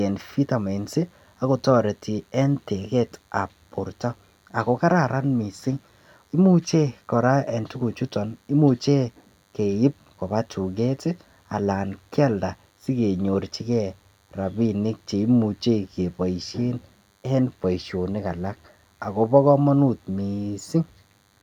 en vitamins ak kotoreti en teketab borto ako kararan missing. Imuche Koraa en tukuk chuton nii imuche keib koba tuket tii alan Kialda sikenyorchigee rabinik cheimuche keboishen en boishonik alak akobo komonut missing.